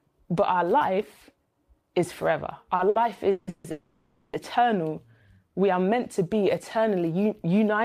but our life is forever. Our life is eternal. We are meant to be eternally united